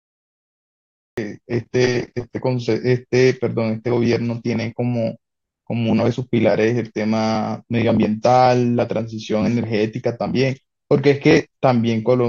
porque este, este, conce- este, perdón, este gobierno tiene como, como uno de sus pilares el tema medioambiental, la transición energética también, porque es que también